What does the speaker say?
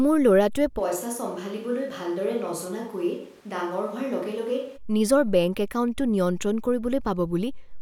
মোৰ ল'ৰাটোৱে পইচা চম্ভালিবলৈ ভালদৰে নজনাকৈয়ে ডাঙৰ হোৱাৰ লগেলগে নিজৰ বেংক একাউণ্টটো নিয়ন্ত্ৰণ কৰিবলৈ পাব বুলি